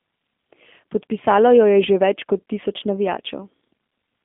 Podpisalo jo je že več kot tisoč navijačev.